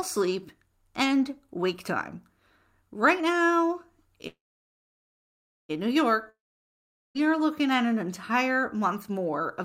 sleep and wake time. Right now in New York, are looking at an entire month more of